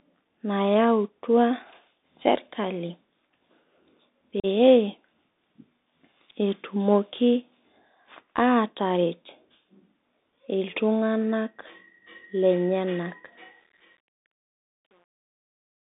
nayautua serkali peyie etumoki aataret iltunganak lenyanak, tenkoitoi